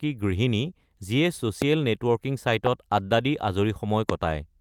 গৃহিণী যিয়ে social networking চাইটত আড্ডা দি আজৰি সময় কটায়।